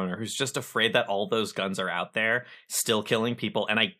owner who's just afraid that all those guns are out there still killing people. And I